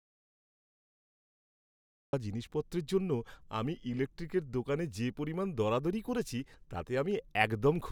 জিনিসপত্রের জন্য আমি ইলেকট্রিকের দোকানে যে পরিমাণ দরাদরি করেছি তাতে আমি একদম